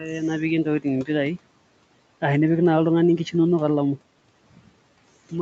baye napiki ntokitin impirai arashu enipik naai oltung'ani nkishu inonok olama amu